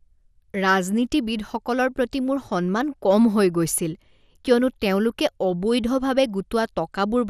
ৰাজনীতিবিদসকলৰ প্ৰতি মোৰ সন্মান কম হৈ গৈছিল কিয়নো তেওঁলোকে অবৈধভাৱে গোটোৱা টকাবোৰ